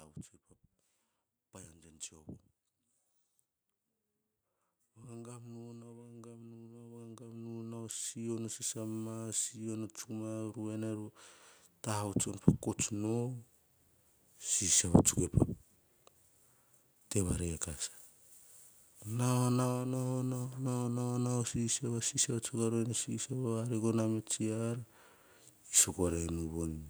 tavvuts pa ar tsovtsovo, vavangam nu. vavagam nu nau siono sasa ma, siono tsuk na ruwene tavvuts von pa kots no, sisiava tsuk a te va rekasa. Nau, nau, nau, nau, sisiava, sisiava tsuk a ruwene, sisiava tsiar. iso korai nu